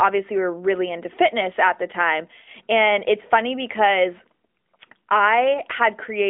obviously, we were really into fitness at the time. And it's funny because I had